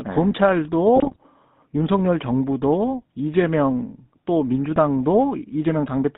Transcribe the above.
네. 검찰도 윤석열 정부도 이재명 또 민주당도 이재명 당대표나